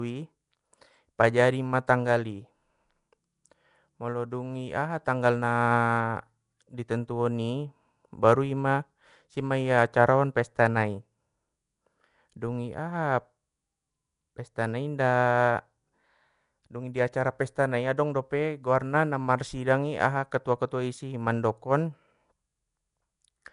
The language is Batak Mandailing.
pajadi ma tanggal i. Molo dung i aha tanggal na ditentuoni baru ima, sima ia acaraon pesta nai, dungi aha? Pesta nai inda dung diacara ni pesta nai adong dope guarna namarsidangi aha ketua ketua isi mandokon,